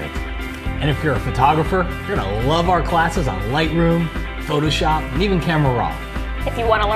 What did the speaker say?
And if you're a photographer, you're gonna love our classes on Lightroom, Photoshop, and even Camera Raw. If you want to